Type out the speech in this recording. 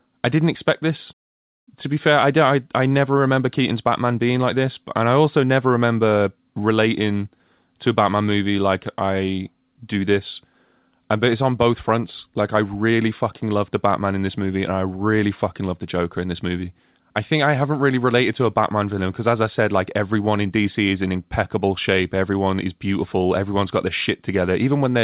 I didn't expect this to be fair, I don't. I, I never remember Keaton's Batman being like this, and I also never remember relating to a Batman movie like I do this. And but it's on both fronts. Like I really fucking love the Batman in this movie, and I really fucking love the Joker in this movie. I think I haven't really related to a Batman villain because, as I said, like everyone in DC is in impeccable shape. Everyone is beautiful. Everyone's got their shit together. Even when they're